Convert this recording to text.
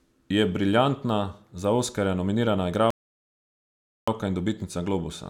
Je briljantna, za oskarja nominirana igralka in dobitnica globusa.